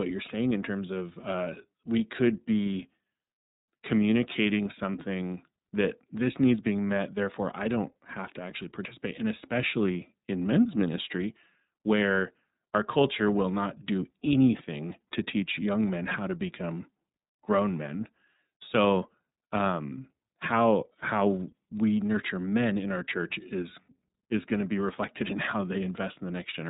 what you're saying in terms of uh, we could be communicating something that this needs being met. Therefore, I don't have to actually participate. And especially in men's ministry, where our culture will not do anything to teach young men how to become grown men. So, um, how how we nurture men in our church is is going to be reflected in how they invest in the next